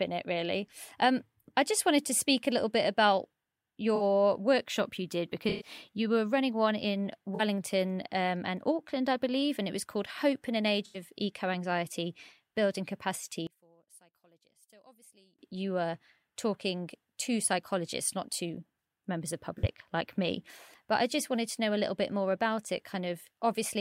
in it, really. Um, I just wanted to speak a little bit about your workshop you did because you were running one in Wellington um, and Auckland, I believe, and it was called Hope in an Age of Eco Anxiety Building Capacity for Psychologists. So, obviously, you were talking to psychologists, not to members of public like me. But I just wanted to know a little bit more about it. Kind of obviously,